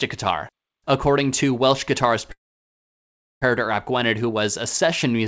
guitar. According to Welsh guitarist Peredur Ap Gwynedd, who was a session